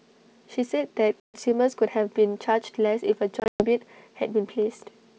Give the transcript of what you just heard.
she said that consumers could have been charged less if A joint bid had been placed